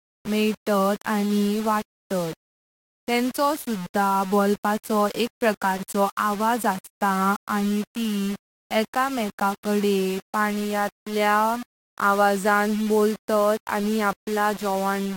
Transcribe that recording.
जतात आनी वाढतात। तेन्चो सुधा बोलपाचो एक प्रकारचो आवाज असता आनी ती एका मेका कडे पाण्या त्या आवाजान बोलतात आनी आपला जिवन